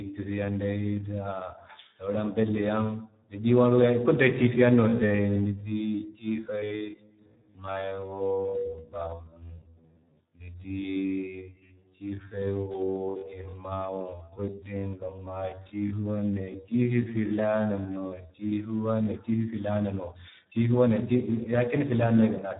tiriyanday da sauran bello yan ni dii day wo kulu daya kifi yan no. Ni dii kifey wo maayay ga baa gumo, ni dii kifey wo wokulu dinga mayay. Kifi wane kifi filana no, kifi wane kifi filana no, kifi wane yakine filana no iga ne a